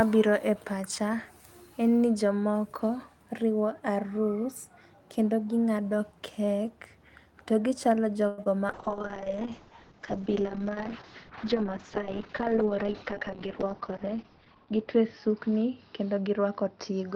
mabiro e pacha en ni jomoko riwo arus kendo ging'ado kek. To gichalo jogo ma oaye kabila mar jo masai kaluwore gi kaka girwakore, gitwe sukni kendo girwako tigo.